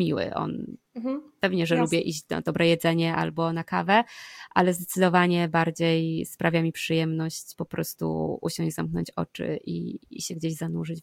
miły, on mhm. pewnie, że Jasne. lubię iść na dobre jedzenie albo na kawę, ale zdecydowanie bardziej sprawia mi przyjemność po prostu usiąść, zamknąć oczy i, i się gdzieś zanurzyć w